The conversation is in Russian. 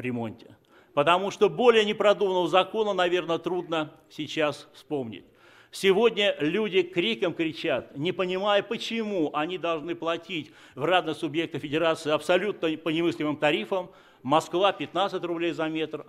ремонте. Потому что более непродуманного закона, наверное, трудно сейчас вспомнить. Сегодня люди криком кричат, не понимая, почему они должны платить в разных субъектах Федерации абсолютно по немыслимым тарифам. Москва 15 рублей за метр,